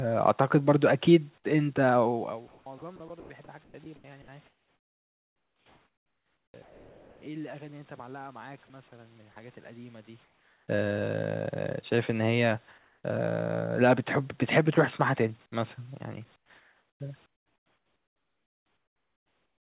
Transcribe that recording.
آه، اعتقد برضو اكيد انت او او معظمنا برضو بيحب حاجات قديمه يعني عادي مش عارف آه، ايه الاغاني اللي انت معلقه معاك مثلا من الحاجات القديمه دي آه، شايف ان هي آه، لا بتحب بتحب تروح تسمعها تاني مثلا يعني